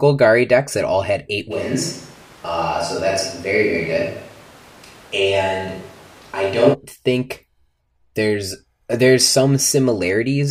Golgari decks that all had eight wins. Uh, so that's very, very good. And I don't think there's there's some similarities